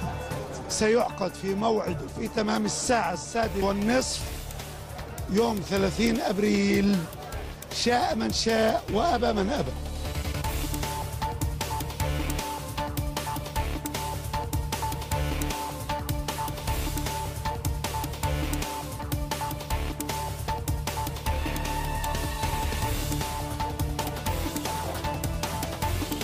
سيعقد في موعده في تمام الساعة السادسة والنصف يوم 30 أبريل شاء من شاء وأبى من أبى